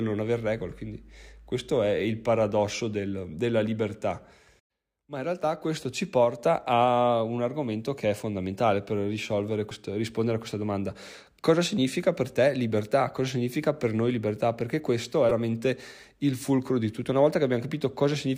non aver regole. Quindi questo è il paradosso del, della libertà. Ma in realtà questo ci porta a un argomento che è fondamentale per risolvere questo, rispondere a questa domanda cosa significa per te libertà, cosa significa per noi libertà, perché questo è veramente il fulcro di tutto. Una volta che abbiamo capito cosa significa